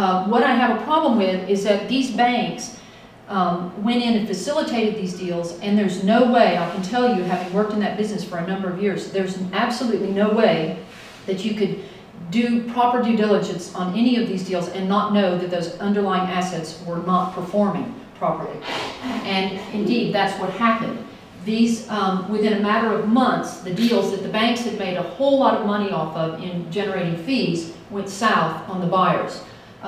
Uh, what I have a problem with is that these banks um, went in and facilitated these deals and there's no way, I can tell you having worked in that business for a number of years, there's absolutely no way that you could do proper due diligence on any of these deals and not know that those underlying assets were not performing properly. And indeed, that's what happened. These, um, within a matter of months, the deals that the banks had made a whole lot of money off of in generating fees went south on the buyers.